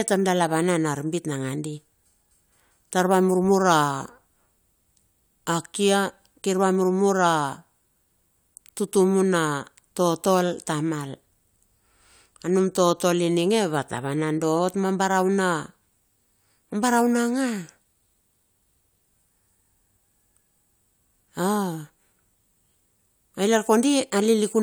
tar dala vanan arbit nangandi tar va murmur a kia, kir va murmur a tutumu na totol, tamal, anum totol ininge, vata vanan do ot ma barao na a baranao na nga a, ailar kondi alilikun